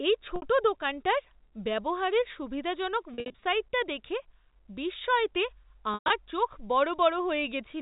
এই ছোট দোকানটার ব্যবহারে সুবিধাজনক ওয়েবসাইটটা দেখে বিস্ময়তে আমার চোখ বড় বড় হয়ে গেছিল!